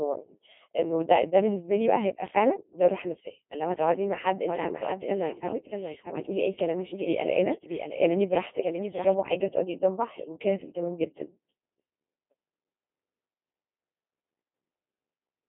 يعني انه ده ده بالنسبه لي بقى هيبقى فعلا ده الراحه النفسيه لو هتقعدي مع حد انت متاكده انه هيفهمك وهتقولي اي كلام مش تبقي قلقانه تكلمي براحتك تشربوا حاجه تقعدي قدام بحر وكده هتبقي تمام جدا